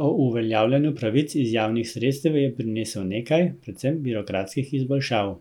o uveljavljanju pravic iz javnih sredstev je prinesel nekaj, predvsem birokratskih izboljšav.